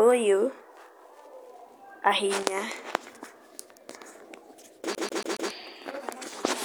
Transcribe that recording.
maboyo ahinya.